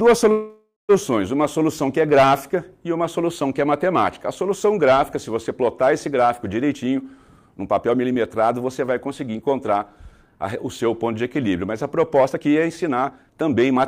duas soluções, uma solução que é gráfica e uma solução que é matemática. A solução gráfica, se você plotar esse gráfico direitinho, num papel milimetrado, você vai conseguir encontrar a, o seu ponto de equilíbrio. Mas a proposta aqui é ensinar também